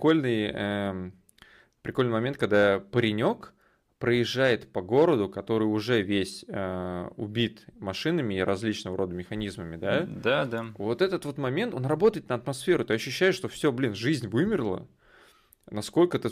прикольный, э, прикольный момент, когда паренек проезжает по городу, который уже весь э, убит машинами и различного рода механизмами, да? Да, да. Вот этот вот момент, он работает на атмосферу. Ты ощущаешь, что все, блин, жизнь вымерла, насколько это